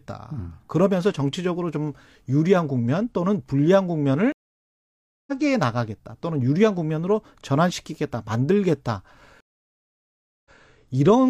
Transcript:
음. 그러면서 정치적으로 좀 유리한 국면 또는 불리한 국면을 타개해 나가겠다. 또는 유리한 국면으로 전환시키겠다. 만들겠다.